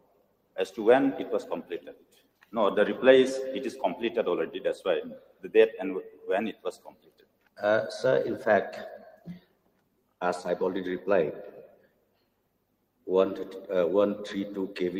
as to when it was completed. No, the reply is it is completed already, that's why the date and when it was completed. Uh, sir, in fact, as I've already replied, 132 uh, kV